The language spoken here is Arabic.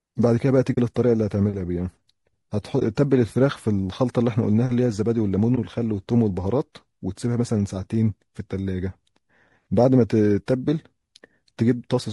بعد كده بقى تيجي للطريقه اللي هتعملها بيها هتحط تتبل الفراخ في الخلطه اللي احنا قلناها اللي هي الزبادي والليمون والخل والثوم والبهارات وتسيبها مثلا ساعتين في التلاجة بعد ما تتبل تجيب طاسه